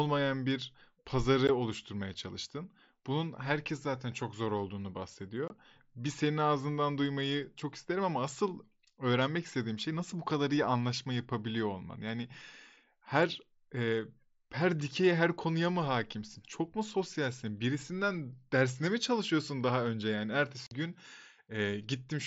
olmayan bir pazarı oluşturmaya çalıştın. Bunun herkes zaten çok zor olduğunu bahsediyor. Bir senin ağzından duymayı çok isterim ama asıl öğrenmek istediğim şey nasıl bu kadar iyi anlaşma yapabiliyor olman. Yani her e, her dikeye her konuya mı hakimsin? Çok mu sosyalsin? Birisinden dersine mi çalışıyorsun daha önce yani? Ertesi gün e, gittim